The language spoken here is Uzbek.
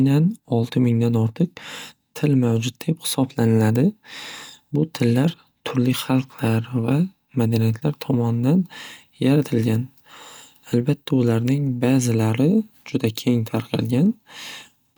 olti mingdan ortiq til mavjud deb hisoblaniladi. Bu tillar turli xalqlar va madaniyatlar tomonidan yaratilgan albatta ularning ba'zilari juda keng tarqalgan